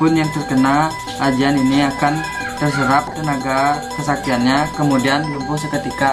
yang terkena ajian ini akan terserap tenaga kesaktiannya, kemudian lumpuh seketika.